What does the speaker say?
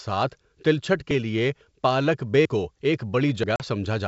ساتھ تلچھٹ کے لیے پالک بے کو ایک بڑی جگہ سمجھا